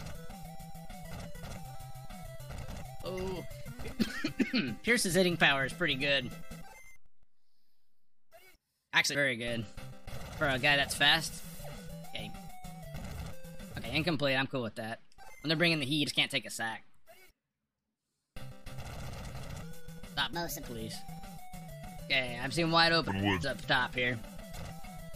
Oh, Pierce's hitting power is pretty good. Actually, very good. For a guy that's fast? Okay. Okay, incomplete. I'm cool with that. When they're bringing the heat, just can't take a sack. Stop, Most please. Okay, I'm seeing wide open It's up top here.